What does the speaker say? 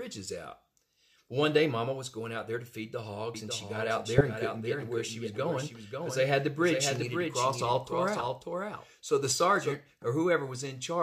bridges out. One day, Mama was going out there to feed the hogs, and she got out there and couldn't get to where she was going because they had the bridge she needed to cross all tore out. So the sergeant or whoever was in charge